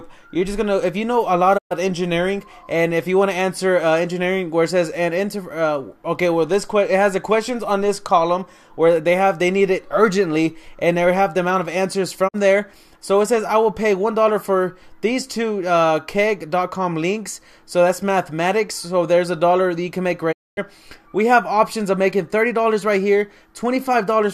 you're just gonna if you know a lot about engineering and if you want to answer uh, engineering where it says and inter uh, okay well this que- it has the questions on this column where they have they need it urgently and they have the amount of answers from there so it says I will pay $1 for these two uh, Chegg.com links. So that's mathematics. So there's a dollar that you can make right there. We have options of making $30 right here, $25